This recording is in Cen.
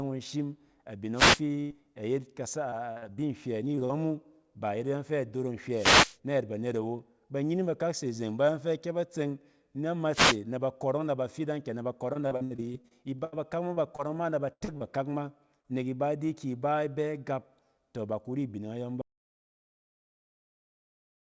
ngɛn shim. Abining ↄng fi, ayet kasa-a-abi nhywɛ nirↄm wu, ba ayet ayↄng fɛ a doro nhywɛ nayɛt banet awo. Banyining bakak se zeng bayↄng fɛ kɛ ba tseng na matse nɛ ba kↄrↄng na banet nabafidang kɛ b aba kↄrↄk na banet ayi. Iba ba kak ma ba kↄrↄng na batek bakak ma nek iba di ki iba bɛ agap tↄ ba kuri a bining ayↄng ba isam.